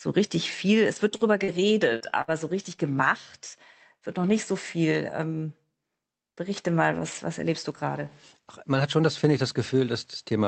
so richtig viel, es wird drüber geredet, aber so richtig gemacht wird noch nicht so viel. Ähm, Berichte mal, was, was erlebst du gerade? Man hat schon das, finde ich, das Gefühl, dass das Thema